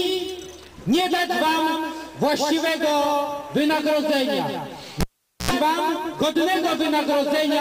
nie dać wam właściwego wynagrodzenia, wam godnego wynagrodzenia,